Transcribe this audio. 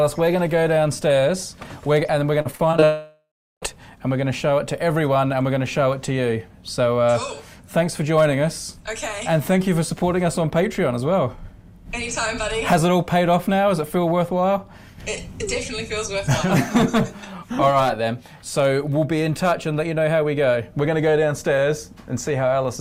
we're going to go downstairs, we're, and we're going to find and we're going to show it to everyone, and we're going to show it to you. So. Uh, cool. Thanks for joining us. Okay. And thank you for supporting us on Patreon as well. Anytime, buddy. Has it all paid off now? Does it feel worthwhile? It, definitely feels worthwhile. all right, then. So we'll be in touch and let you know how we go. We're going to go downstairs and see how Alice